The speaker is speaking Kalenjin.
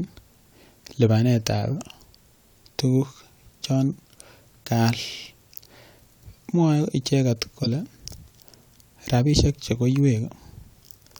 lipanet ab tuguk chon kaal, mwoe icheget kole rabisiek chegoiwek